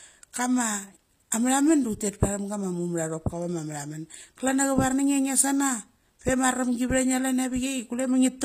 kama amathamon de utet paramgat kama amumethachopka ava ma mathamon. Klam chia chevar ngange chia ngia sanag, pe ma remgi vecha nge, klan avictma, kule ma nge